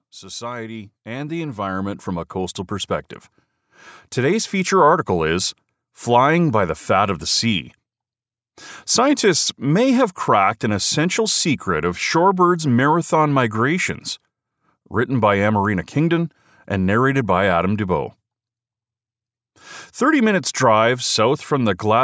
society, and the environment from a coastal perspective. Today's feature article is Flying by the Fat of the Sea. Scientists may have cracked an essential secret of shorebirds' marathon migrations. Written by Amorina Kingdon and narrated by Adam Dubow. 30 minutes drive south from the glassy